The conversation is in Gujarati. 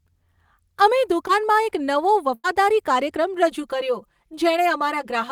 અમે દુકાનમાં એક નવો વફાદારી કાર્યક્રમ રજૂ કર્યો, જેણે અમારા ગ્રાહકોને